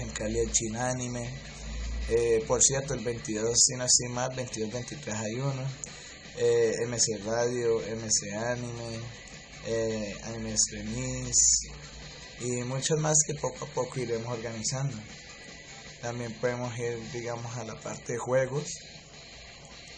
en Cali de Anime. Eh, por cierto, el 22, sin así más, 22-23 hay uno. Eh, MC Radio, MC Anime, Anime y muchos más que poco a poco iremos organizando. También podemos ir, digamos, a la parte de juegos.